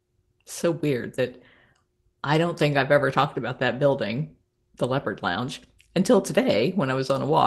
So weird that I don't think I've ever talked about that building, the Leopard Lounge, until today when I was on a walk